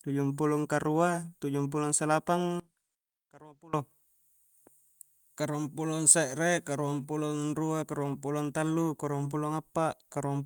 tujung pulo karua, tujung pulo salapang, karua pulo karua pulo se're, karua pulo rua, karua pulo tallu, karua pulo appa, karua